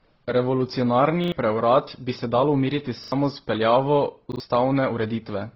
Revolucionarni prevrat bi se dalo umiriti samo z vpeljavo ustavne ureditve.